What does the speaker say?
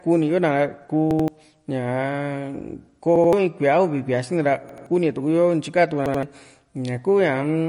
kuniyo na ra kuu ñaa ko´yo in kuía a uvi kuía sina i´kunituku yo ntyi ka tukuna tyi ña kuu ñaa-m